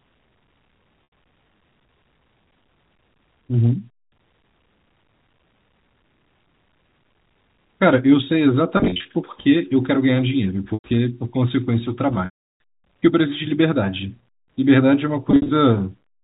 Uhum. Cara, eu sei exatamente por que eu quero ganhar dinheiro, porque, por consequência, eu trabalho. Que eu preciso de liberdade. Liberdade é uma coisa